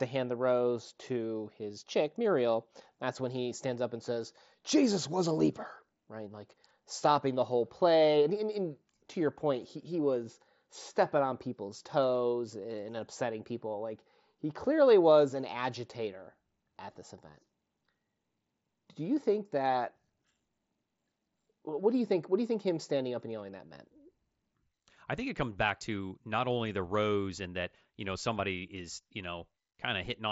to hand the rose to his chick Muriel, that's when he stands up and says, "Jesus was a leaper," right? Like stopping the whole play. And, and, and to your point, he he was stepping on people's toes and upsetting people. Like he clearly was an agitator at this event do you think that? What do you think? What do you think him standing up and yelling that meant? I think it comes back to not only the rose and that you know somebody is you know kind of hitting on